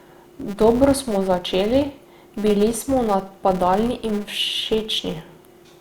Dobro smo začeli, bili smo napadalni in všečni.